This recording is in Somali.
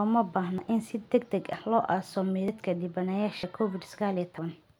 Looma baahna in si degdeg ah loo aaso maydadka dhibanayaasha Covid-19, ayay WHO raacisay.